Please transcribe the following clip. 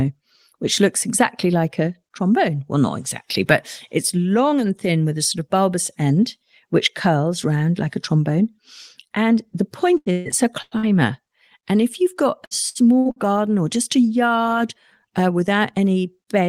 which looks exactly like a trombone. Well, not exactly, but it's long and thin with a sort of bulbous end, which curls round like a trombone. And the point is, it's a climber. And if you've got a small garden or just a yard uh, without any